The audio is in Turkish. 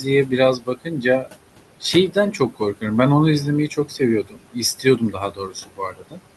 diziye biraz bakınca şeyden çok korkuyorum. Ben onu izlemeyi çok seviyordum. istiyordum daha doğrusu bu arada.